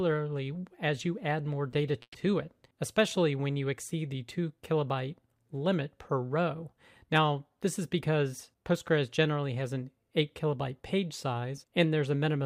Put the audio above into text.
as you add more data to it, especially when you exceed the 2 kilobyte limit per row. Now, this is because Postgres generally has an 8 kilobyte page size, and there's a minimum